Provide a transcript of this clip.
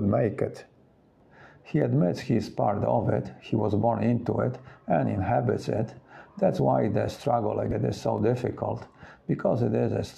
make it. He admits he is part of it, he was born into it, and inhabits it, that's why the struggle it is so difficult, because it is a